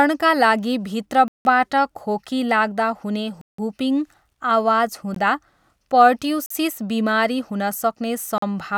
लागि भित्रबाट खोकी लाग्दा हुने 'हुपिङ' आवाज हुँदा पर्ट्युसिस बिमारी हुनसक्ने सम्भावना